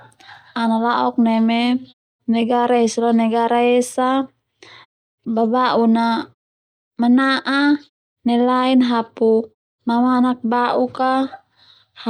ana la'ok neme negara esa lo negara esa babaun mana'a nai lain hapu mamanak bauk a